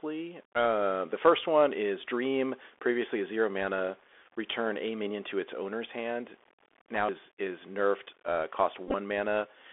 quickly, uh, the first one is Dream, previously a zero mana, return a minion to its owner's hand. Now is is nerfed, uh, cost one mana,